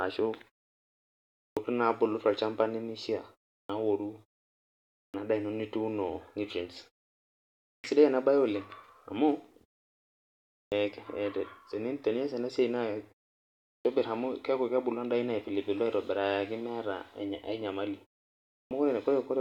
ashu ntokitin nabulu tolchamba nemeisha naoru enadaa ino nituuno nutrients na kesidai enabae olenh amu tenias enasia nakitobir amu kebulu endaa ino aitobiraki meeta enyamali ore